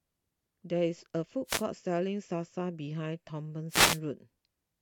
there is a food court selling Salsa behind Thompson's room